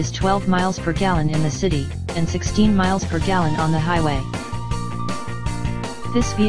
is 12 miles per gallon in the city, and 16 miles per gallon on the highway. This